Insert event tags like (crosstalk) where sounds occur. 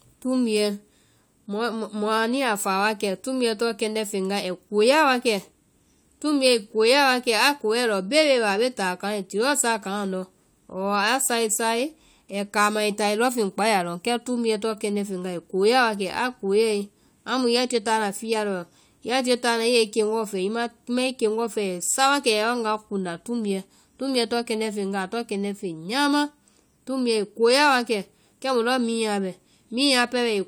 Tumbuɛ, (hesitation) anu ya fáa wakɛ, tumbuɛ tɔŋ kɛndɛ́ feŋ wa ai koyaa wakɛ, tumbuɛ ai koyaa wakɛ, a koyae lɔ bee bee ba a be táa kaŋ, ai ti lɔɔ sáa kaŋ. lɔndɔ́, ɔɔ a sae sae ai kaama ai táa ai lɔnfeŋ kpao a yaa lɔŋ. kɛ tumbuɛ tɔŋ kɛndɛ́ feŋ wa ai koyaa wakɛ, a koyae, amu ya tie táana fiya lɔ. ya tie táana i yɛ i keŋgɔɔ fɛɛ, i ma i keŋgɔɔ fɛe ai sá wa kɛ a ya wanga kunda, tumbuɛ, tumbuɛ tɔŋ kɛndɛ́ feŋ nyama wa, a tɔŋ kɛndɛ́ feŋ nyamaa. Tumbuɛ ai kooyaa wa kɛ, kɛ mu lɔɔ minyaã bɛ, minyaã pɛɛ bɛɛ ai